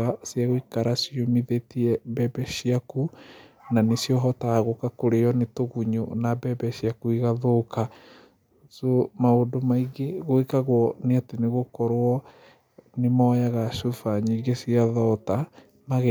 gũikara ciũmithĩtie mbembe ciaku na nĩ cihotaga gũka kũrĩo nĩ tũgunyo na mbembe ciaku igathũka so maũndũ maingĩ gwĩkagwo nĩ atĩ nĩ gũkorwo nĩ moyaga cuba nyingĩ cia thota